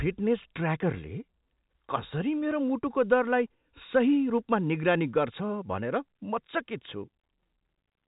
Fitness ट्र्याकरले कसरी मेरो मुटुको दरलाई सही रूपमा निगरानी गर्छ भनेर म चकित छु।